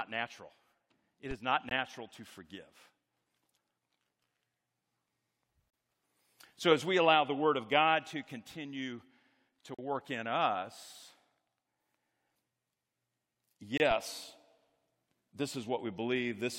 natural. It is not natural to forgive. So, as we allow the Word of God to continue to work in us, yes, this is what we believe, this